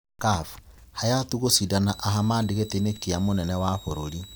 CAF: Hayatou gucindana na Ahmad gĩtiini kia mũnene wa bũrũri